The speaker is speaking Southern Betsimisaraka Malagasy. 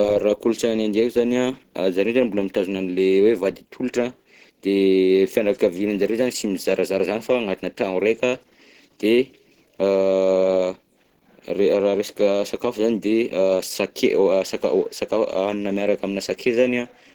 Raha kolontsainan'i Inde ndreky zany an, zareo zany mbola mitazona le hoe vady atolotra, de fianakaviananjareo zany sy mizarazara zany fa agnatina tragno raika, de a re- raha resaka sakafo zany de sake saka- sake- hanina miaraka aminà sakay zany an